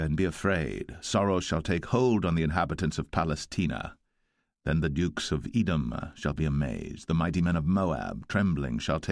and be afraid. Sorrow shall take hold on the inhabitants of Palestina. Then the dukes of Edom shall be amazed, the mighty men of Moab trembling shall take